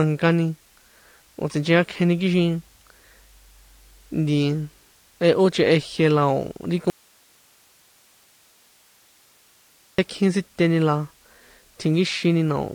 tsoankani o̱ sinchekꞌakjeni, kixin nti jehó chꞌehe jie, la o̱ ri kjin site ni la tjinkixin ni na o̱